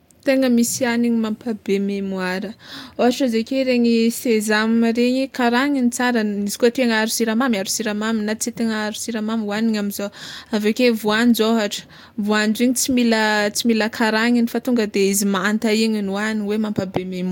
Tegna misy hagniny mampabe memoara, ôhatra izy ake zegny sezama regny karagniny tsara, izy koa tiagna aharo siramamy na tsy tiagna aharo siramamy, hoagniny amizao, aveke voanjo ôhatra, voanjo igny tsy mila tsy mila karagnina fa tonga de izy manta igny no hoagniny hoe mampabe